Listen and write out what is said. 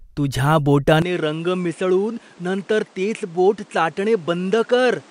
तुझ्या बोटाने रंग मिसळून नंतर तेच बोट चाटणे बंद कर.